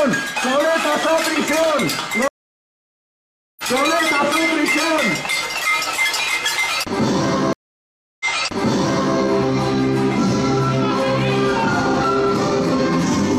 con prisión, prisión.